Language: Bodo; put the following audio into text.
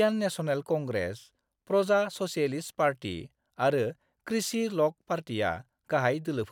national congress, Praja socialist party आरो कृषि ल'क पार्टीआ गाहाय